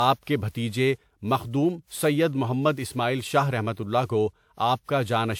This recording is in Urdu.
آپ کے بھتیجے مخدوم سیّد محمد اسمٰعیل شاہ ؒ کو آپ کا جانشین